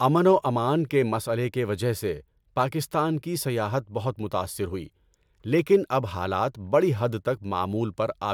امن و امان کے مسئلے کے وجہ سے پاکستان کی سیاحت بہت متاثر ہوئی لیکن اب حالات بڑی حد تک معمول پر